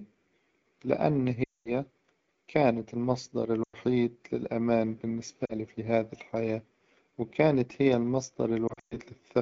لأن هي كانت المصدر الوحيد للأمان بالنسبة لي في هذي الحياة، وكانت هي المصدر الوحيد للثقة،